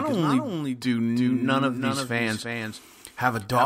because not only do none of these fans have